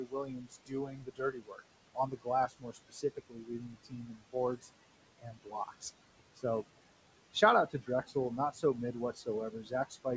Williams doing the dirty work on the glass, more specifically, leading the team in boards and blocks. So shout out to Drexel, not so mid whatsoever. Zach Spiker doing